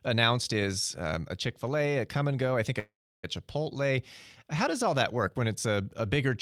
announced is um, a Chick fil A, a Kum & Go, I think a Chipotle. How does all that work when it's a, a bigger